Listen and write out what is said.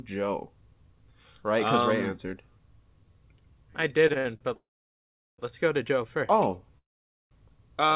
Joe? Right, because um, Ray answered. I didn't, but let's go to Joe first. Oh. Uh,